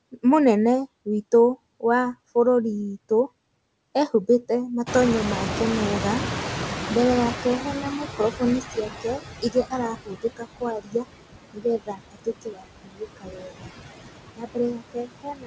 Nĩ mũnene witũ wa bũrũri witũ, ĩhumbĩte matonyo make mega, mbere yake hena microphoni ciake, iria arahũthĩka kwaria nĩgetha atuĩke wa kũigwĩka wega. Na mbere yake hena